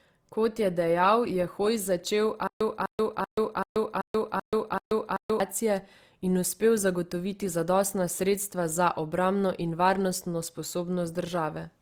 Kot je dejal, je Hojs začel reorganizacije in uspel zagotoviti zadostna sredstva za obrambno in varnostno sposobnost države.